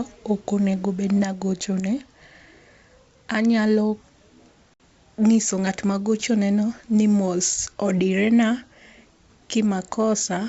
okonego agochne, anyalo nyiso ngat magochone no ni mos odire na ki makosa